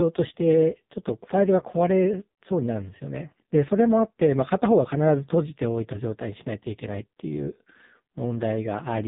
ようとして、ちょっとファイルが壊れそうになるんですよね。で、それもあって、まあ、片方は必ず閉じておいた状態にしないといけないっていう問題があ